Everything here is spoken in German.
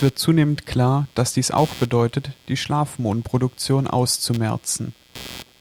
wird zunehmend klar, dass dies auch bedeutet, die Schlafmohnproduktion auszumerzen.